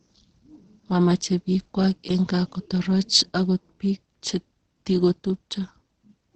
mamache biikchwak eng ka kotoroch angot biik che tikotubcha